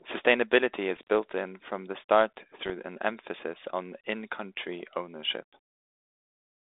Sustainability is built in from the start through an emphasis on in-country "ownership".